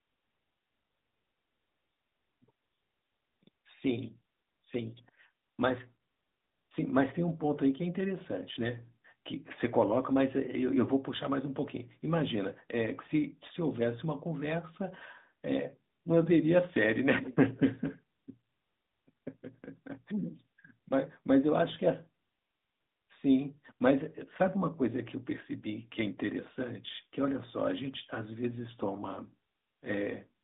sim, sim. Mas, sim, mas tem um ponto aí que é interessante, né? Que você coloca, mas é, eu, eu vou puxar mais um pouquinho. Imagina, é, que se, se houvesse uma conversa, é, não haveria série, né? Mas, mas eu acho que é, sim. Mas é, sabe uma coisa que eu percebi que é interessante? Que olha só, a gente às vezes toma é,